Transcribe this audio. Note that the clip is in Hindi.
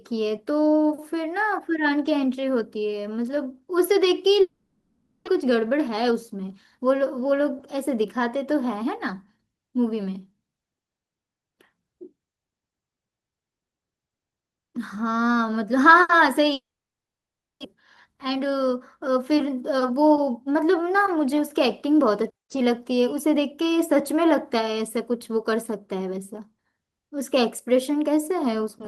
देखी है तो फिर ना फरहान की एंट्री होती है मतलब उसे देख के ही कुछ गड़बड़ है उसमें वो लो, वो लोग ऐसे दिखाते तो है है ना मूवी में हाँ मतलब हाँ हाँ सही एंड फिर अ, वो मतलब ना मुझे उसकी एक्टिंग बहुत अच्छी लगती है उसे देख के सच में लगता है ऐसा कुछ वो कर सकता है वैसा उसके एक्सप्रेशन कैसे है उस